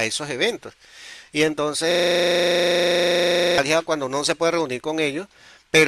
a esos eventos. Y entonces nostalgia cuando uno se puede reunir con ellos,